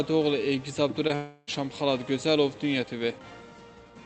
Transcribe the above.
oğlu Elgiz Abdurrəhmanov, Şamxalad Gözəlov, Dünya TV.